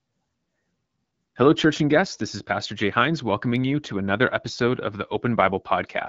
Hello, church and guests. This is Pastor Jay Hines welcoming you to another episode of the Open Bible Podcast.